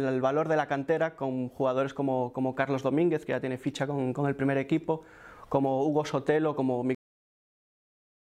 el, valor de la cantera con jugadores como, como Carlos Domínguez, que ya tiene ficha con, con, el primer equipo, como Hugo Sotelo, como Miguel